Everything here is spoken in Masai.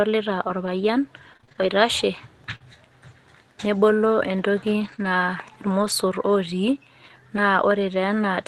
kadolita orpayian oitashe nebolo entoki naa ilmossor ootii naa ore teena